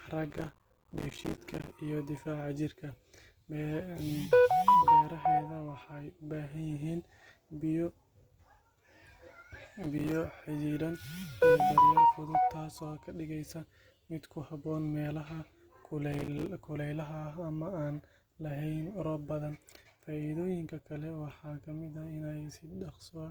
aragga, dheefshiidka, iyo difaaca jirka. Beeraheeda waxay u baahan yihiin biyo xaddidan iyo daryeel fudud, taasoo ka dhigeysa mid ku habboon meelaha kuleylaha ah ama aan lahayn roob badan. Faa’iidooyinka kale waxaa ka mid ah in ay si dhaqso